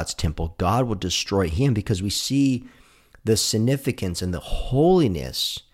temple, God will destroy him because we see the significance and the holiness